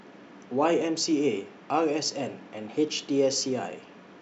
Y M C A R S N and H T S C I